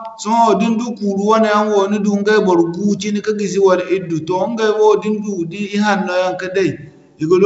sohõ din du kuuru wane yaŋ wo, din du ingay bor gu cine ka gisi wala iddu. Toh ingay wo din du di i hanno yaŋ ka day, i ga